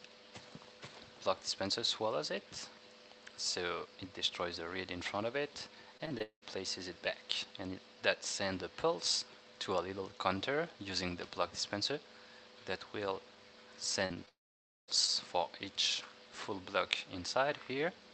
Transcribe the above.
block dispenser swallows it, so it destroys the reed in front of it and then it places it back and it, that sends a pulse to a little counter using the block dispenser that will send pulses for each full block inside here